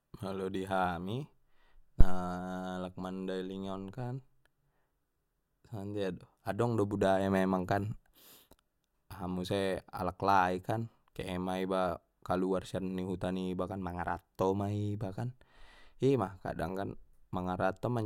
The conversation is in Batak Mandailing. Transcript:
Molo di hami na alak mandailing on kan sonjia do adong do budaya memang aha muse alak lai kan ke he ma iba kaluar sian ni huta niba kan mangaratto ma iba kan ima kadang kan mangaratto